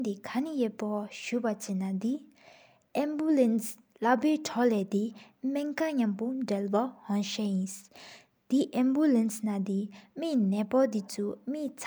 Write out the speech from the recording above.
དི་ ཁན་ ཡེ་པོ། སུ་བ་ ཆེ་ ན་ དི་ ཨམ་བེུ་ལནས་ ལ་བི་ ཐོ་ ལེ་ དི། མེན་ཀ་ ནམ་པོ་ དེ་བ་ ཧོན་ས་ ཨིན། དེ་ ཨམ་བེུ་ལནས་ ན་ དེ་ མེ་ ན་པོ་ དི་ཆུ། མེ་